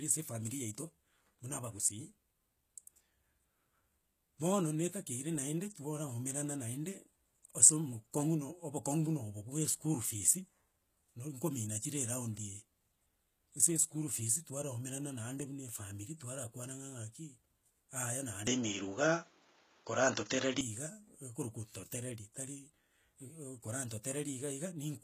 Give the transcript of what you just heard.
ase efamiri yaito buna abagusii, bono netakeire naende twaraumerana naende ase omokong'u na obokong'u buna obo bwa eschool fees, no nkomina chire eround eye, ase eschool fees twaraumerana naende buna efamiri twarakwana ng'a ng'aki yaya naremirwe igaa, korantotereri iga ekorokwa totereri tari uh kora ntotereri iga iga